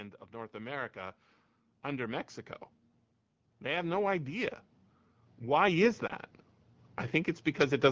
of North America under Mexico. They have no idea. Why is that? I think it's because it doesn't